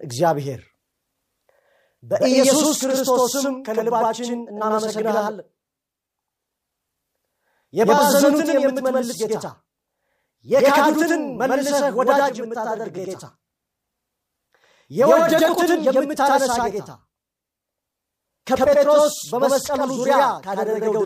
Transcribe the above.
እግዚአብሔር በኢየሱስ ክርስቶስ ስም ከልባችን እናመሰግንሃለን የባዘኑትን የምትመልስ ጌታ የካዱትን መልሰህ ወዳጅ የምታደርግ ጌታ የወደቁትን የምታነሳ ጌታ ከጴጥሮስ በመስቀሉ ዙሪያ ካደረገው